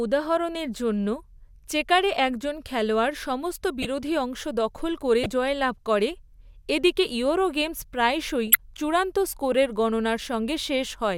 উদাহরণের জন্য, চেকারে একজন খেলোয়াড় সমস্ত বিরোধী অংশ দখল করে জয়লাভ করে এদিকে ইউরোগেমস প্রায়শই চূড়ান্ত স্কোরের গণনার সঙ্গে শেষ হয়।